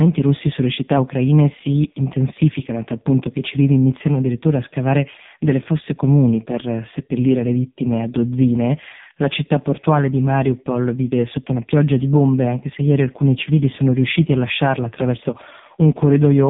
russi sulle città ucraine si intensificano a tal punto che i civili iniziano addirittura a scavare delle fosse comuni per seppellire le vittime a dozzine, la città portuale di Mariupol vive sotto una pioggia di bombe, anche se ieri alcuni civili sono riusciti a lasciarla attraverso un corridoio